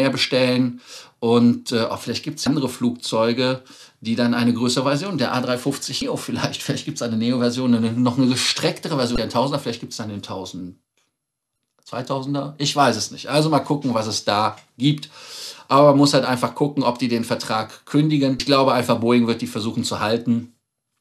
mehr bestellen. Und äh, oh, vielleicht gibt es andere Flugzeuge, die dann eine größere Version, der A350 Neo vielleicht. Vielleicht gibt es eine Neo-Version, noch eine gestrecktere Version. ja einen Tausender, vielleicht gibt es dann den 1000. 2000er? Ich weiß es nicht. Also mal gucken, was es da gibt. Aber man muss halt einfach gucken, ob die den Vertrag kündigen. Ich glaube einfach, Boeing wird die versuchen zu halten,